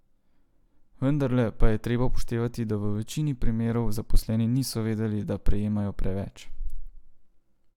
Vendarle pa je treba upoštevati, da v večini primerov zaposleni niso vedeli, da prejemajo preveč.